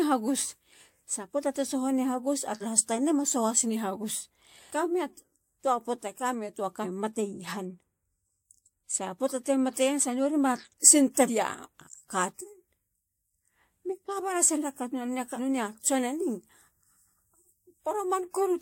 hagus. sa poata te sohoneni hagus. a has tanen e mas soho has ni hagus. kameya toa poata. kameya toa mate i han. sa poata te mateyen. sa nori ma sesentabe ya katun. me me kaba lasnera katun nonei a tson eni. a poroman koro